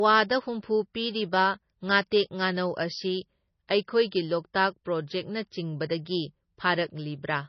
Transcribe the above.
ꯄꯋꯥꯗ ꯍꯨꯝꯐꯨ ꯄꯤꯔꯤꯕ ꯉꯥꯇꯦꯛ ꯉꯥꯅꯧ ꯑꯁꯤ ꯑꯩꯈꯣꯏꯒꯤ ꯂꯣꯛꯇꯥꯛ ꯄ꯭ꯔꯣꯖꯦꯛꯅꯆꯤꯡꯕꯗꯒꯤ ꯐꯥꯔꯛꯂꯤꯕꯔꯥ?